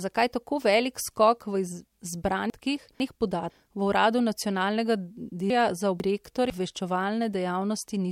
Zakaj tako velik skok v zbranih podatkih, v uradu Nacionalnega direktorja za obveščevalne dejavnosti